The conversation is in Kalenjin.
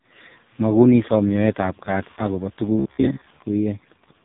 Magun isom nyoet ab kat akobo tuguk che kweiyai